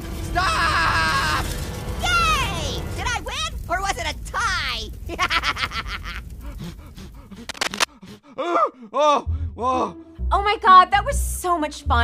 Stop! Yay! Did I win? Or was it a tie? oh, oh, oh. Oh my god, that was so much fun.